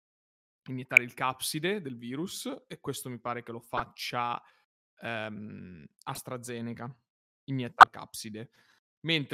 iniettare il capside del virus e questo mi pare che lo faccia ehm, AstraZeneca, inietta il capside. Mentre